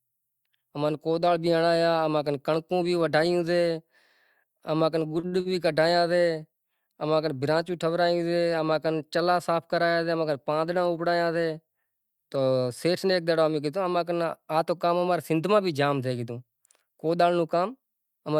سوٹھو سوٹھو شہر تھے گیو مطلب برشات بھی تھائے وری ایئں آگر بھی رمیں بھی سیں مانڑاں آخری ڈیرو ای سے مطلب ہزاریں جھنڈا ہوئیں، لاکھوں جھنڈا ہوئیں ایئں وری ایئں تھی وری راماپیر رے میڑے آواساں